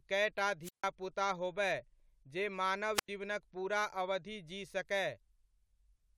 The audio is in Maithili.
कएटा धियापुता होबय जे मानव जीवनक पूरा अवधि जी सकय।